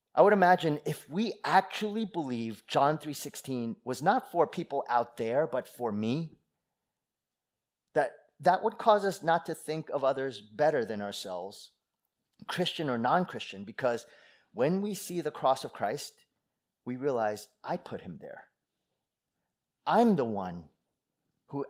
I would imagine if we actually believe John 3:16 was not for people out there but for me, that that would cause us not to think of others better than ourselves Christian or non Christian, because when we see the cross of Christ, we realize I put him there. I'm the one who